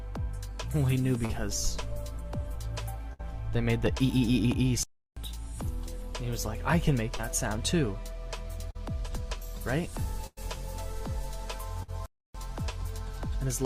Well, he knew because they made the e e e e e And he was like, I can make that sound too. Right? And his